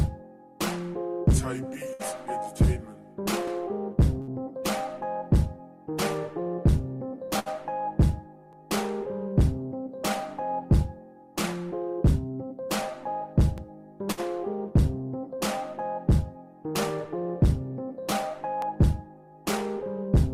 type beats.